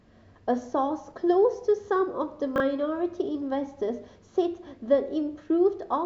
a source close to some of the minority investors said the improved